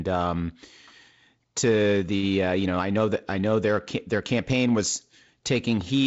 um, to the uh, you know I know that I know their their campaign was taking heat